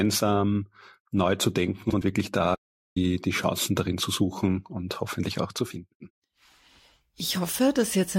gemeinsam neu zu denken und wirklich da die, die Chancen darin zu suchen und hoffentlich auch zu finden. Ich hoffe, dass ihr jetzt